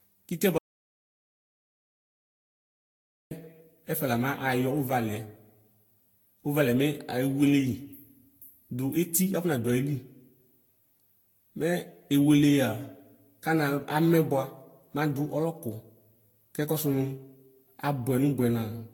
kitiɛ ɛfɛla mayɔ ʋvaliɛ ʋvaliɛ mewele dʋ eti afɔnadʋ ayili me eweleyia kamɛ amɛ bʋa madʋ ɔlɔkʋ kɛkɔsʋ nʋ abʋɛ nʋbʋɛ na